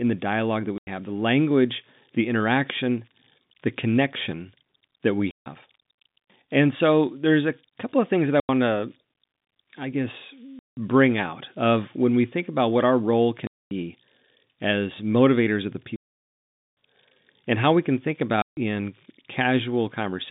in the dialogue that we have, the language, the interaction, the connection that we have. And so there's a couple of things that I want to, I guess, bring out of when we think about what our role can be as motivators of the people and how we can think about in casual